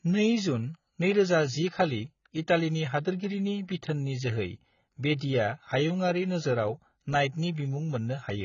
2 जून 2010 खालि इटालिनि हादोरगिरिनि बिथोननि जोहै बेदीआ हायुङारि नोजोरआव नाइटनि बिमुं मोननो हायो।